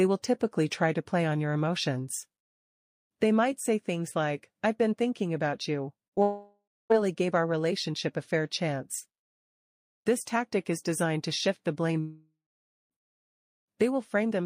they will typically try to play on your emotions. They might say things like, I've been thinking about you, or really gave our relationship a fair chance. This tactic is designed to shift the blame They will frame